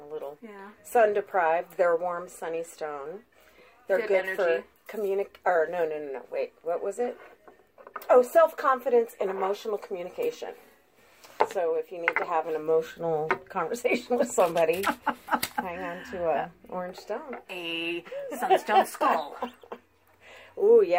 a little yeah. sun deprived. They're a warm, sunny stone. They're good, good for communic. Or no, no, no, no. Wait, what was it? Oh, self confidence and emotional communication. So if you need to have an emotional conversation with somebody, hang on to a orange stone, a sunstone skull. oh yeah,